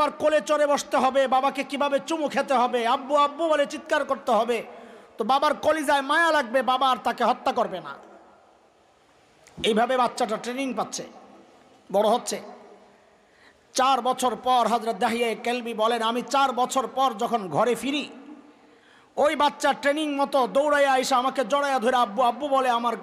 কোলে চড়ে বসতে হবে বাবাকে কিভাবে চুমু খেতে হবে আব্বু আব্বু বলে চিৎকার করতে হবে তো বাবার কলিজায় মায়া লাগবে বাবা আর তাকে হত্যা করবে না এইভাবে বাচ্চাটা ট্রেনিং পাচ্ছে বড় হচ্ছে চার বছর পর হজরত দাহিয়ে কেলবি বলেন আমি চার বছর পর যখন ঘরে ফিরি ওই বাচ্চা ট্রেনিং মতো দৌড়াইয়া এসে আমাকে জড়াইয়া ধরে আব্বু আব্বু বলে আমার